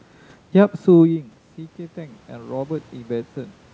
Yap Su Yin C K Tang and Robert Ibbetson